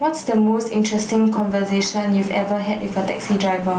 what's the most interesting conversation you ever had with a taxi driver